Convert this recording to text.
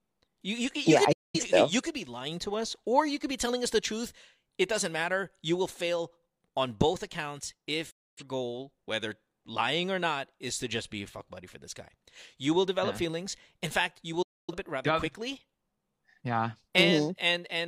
You, you, you, yeah, could, so. you could be lying to us, or you could be telling us the truth. It doesn't matter. You will fail on both accounts if goal, whether lying or not, is to just be a fuck buddy for this guy. You will develop yeah. feelings. In fact, you will it rather Doug. quickly. Yeah. And mm-hmm. and and